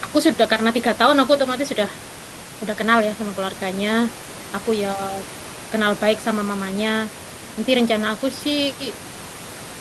aku sudah karena tiga tahun aku otomatis sudah udah kenal ya sama keluarganya. Aku ya kenal baik sama mamanya. Nanti rencana aku sih